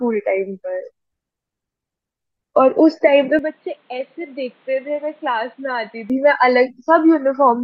school time पर और उस टाइम पे बच्चे ऐसे देखते थे मैं क्लास में आती थी मैं अलग सब यूनिफॉर्म